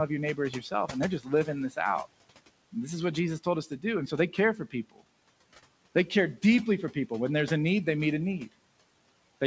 love your neighbor as yourself. And they're just living this out. And this is what Jesus told us to do. And so they care for people. They care deeply for people. When there's a need, they meet a need. They